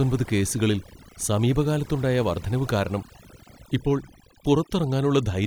പത്തൊൻപത് കേസുകളിൽ സമീപകാലത്തുണ്ടായ വർദ്ധനവ് കാരണം ഇപ്പോൾ പുറത്തിറങ്ങാനുള്ള